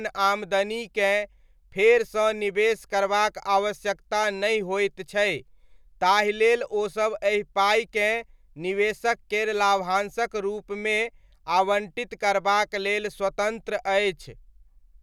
आमदनीकेँ फेरसँ निवेश करबाक आवश्यकता नहि होइत छै, ताहिलेल ओसब एहि पाइकेँ निवेशक केर लाभांशक रूपमे आवण्टित करबाक लेल स्वतन्त्र अछि।